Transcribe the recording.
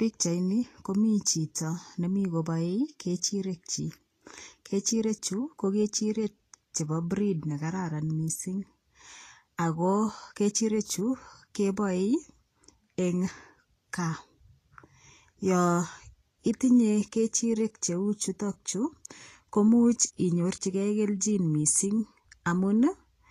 pikchait I komi chito nemii koboe kechirek chii kechirechu ko kechirek chebo breed nekararan mising ok kechirek chu keboen eng kaa yo itinye kechirek cheu chutokchu komuch inyorchigei keljin mising amun